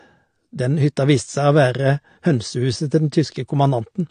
Den hytta viste seg å være hønsehuset til den tyske kommandanten.